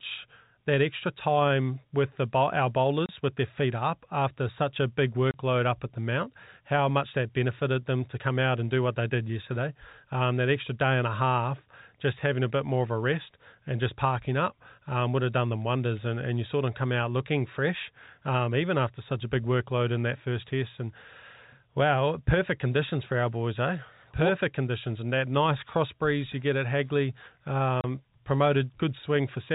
– that extra time with the our bowlers with their feet up after such a big workload up at the mount, how much that benefited them to come out and do what they did yesterday. Um, that extra day and a half, just having a bit more of a rest and just parking up um, would have done them wonders. And, and you saw them come out looking fresh, um, even after such a big workload in that first test. And wow, perfect conditions for our boys, eh? Perfect conditions and that nice cross breeze you get at Hagley. Um, promoted good swing for